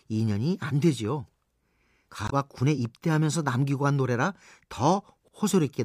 2년이 안 되지요. 가수가 군에 입대하면서 남기고 간 노래라 더 호소력 있게